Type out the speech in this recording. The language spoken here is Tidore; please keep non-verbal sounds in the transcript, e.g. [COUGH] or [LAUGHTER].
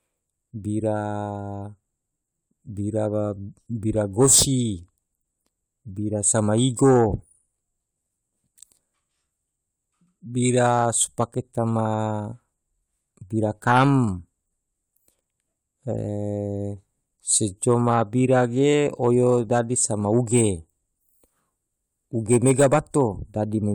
bira- bira gosi. bira sama igo. bira so pake tama bira kam [HESITATION] se coma bira ge oyo dadi sama uge, uge mega bato dadi moi